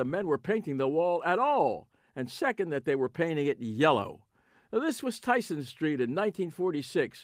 men were painting the wall at all, and second, that they were painting it yellow. Now, this was Tyson Street in 1946